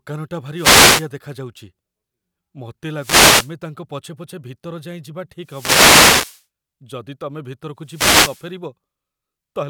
ଦୋକାନଟା ଭାରି ଅନ୍ଧାରିଆ ଦେଖାଯାଉଚି । ମତେ ଲାଗୁଚି ଆମେ ତାଙ୍କ ପଛେ ପଛେ ଭିତର ଯାଏଁ ଯିବା ଠିକ୍ ହବନି । ଯଦି ତମେ ଭିତରକୁ ଯିବ ଆଉ ନଫେରିବ ତା'ହେଲେ,